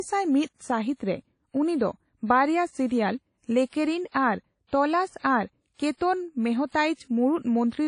ᱢᱤᱛ ᱥᱟᱹᱦᱤᱛ ᱨᱮ, ᱩᱱᱤ ᱫᱚ ᱵᱟᱨᱭᱟ ᱥᱤᱨᱤᱭᱟᱞ, ᱞᱮᱠᱮᱨᱤᱱ ᱟᱨ ᱛᱚᱞᱟᱥ ᱟᱨ ᱠᱮᱛᱚᱱ ᱢᱮᱦᱛᱟᱭᱤᱡᱽ ᱢᱩᱲᱩᱫ ᱢᱚᱱᱛᱨᱤ